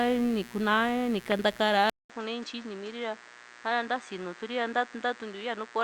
ni k,uu´na ni kantakara sakune intyi ini miiri ra ha´ra ntasinu tuuri ra ntatuntiu ko´ra